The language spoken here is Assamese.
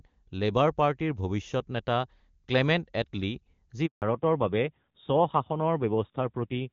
লেবাৰ পাৰ্টিৰ ভৱিষ্যৎ নেতা ক্লেমেন্ট এটলি, যি ভাৰতৰ বাবে স্ব-শাসনৰ ব্যৱস্থাৰ প্ৰতি